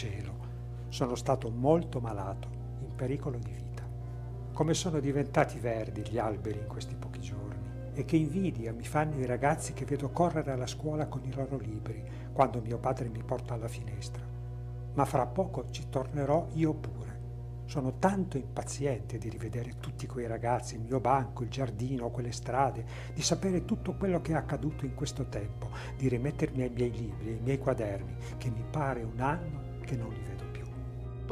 cielo? Sono stato molto malato, in pericolo di vita. Come sono diventati verdi gli alberi in questi pochi giorni e che invidia mi fanno i ragazzi che vedo correre alla scuola con i loro libri quando mio padre mi porta alla finestra. Ma fra poco ci tornerò io pure sono tanto impaziente di rivedere tutti quei ragazzi, il mio banco, il giardino, quelle strade, di sapere tutto quello che è accaduto in questo tempo, di rimettermi ai miei libri, ai miei quaderni, che mi pare un anno che non li vedo più.